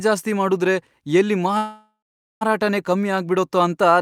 ಜಾಸ್ತಿ ಮಾಡುದ್ರೆ ಎಲ್ಲಿ ಮಾರಾಟನೇ ಕಮ್ಮಿ ಆಗ್ಬಿಡತ್ತೋ ಅಂತ